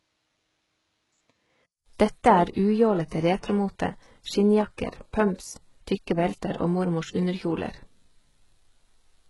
Dette er ujålete retromote , skinnjakker , pumps, tykke belter og mormors underkjoler.